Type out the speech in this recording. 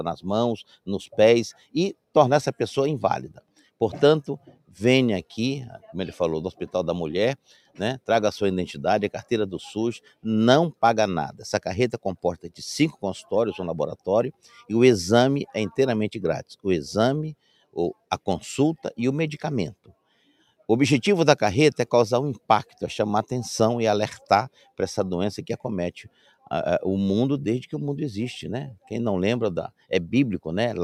nas mãos, nos pés e tornar essa pessoa inválida. Portanto, venha aqui, como ele falou, do Hospital da Mulher, né? traga a sua identidade, a carteira do SUS, não paga nada. Essa carreta comporta de cinco consultórios, um laboratório, e o exame é inteiramente grátis. O exame, a consulta e o medicamento. O objetivo da carreta é causar um impacto, é chamar atenção e alertar para essa doença que acomete o mundo desde que o mundo existe, né? Quem não lembra da é bíblico, né?